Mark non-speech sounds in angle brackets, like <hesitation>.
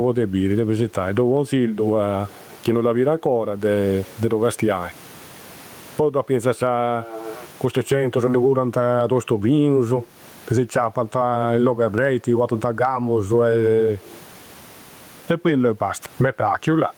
de biri, de visittai. Du conzillu a <hesitation> chi non d'a bidu ancora, de du castiai. Poi du a finzasa custasa centrusu inmui curanta tostobiusu, chi si ciappanta in logu e retti, pottanta gammusu. <hesitation> E quello è basta, m'è pracchiu là.